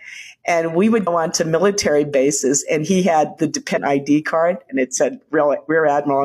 And we would go on to military bases, and he had the dependent ID card, and it said Rear Admiral